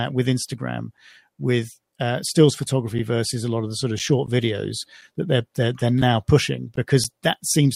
that with instagram with uh, stills photography versus a lot of the sort of short videos that they're, they're they're now pushing because that seems